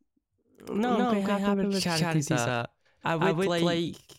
No, I'm quite happy with the charities at. I would like,